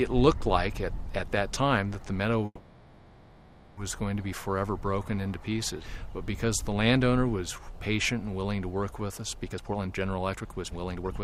it looked like at, at that time that the meadow was going to be forever broken into pieces. But because the landowner was patient and willing to work with us, because Portland General Electric was willing to work